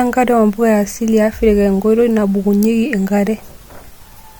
enkare oo mpuka e asili e Afrika onkoitoi naabukokinyieki enkare.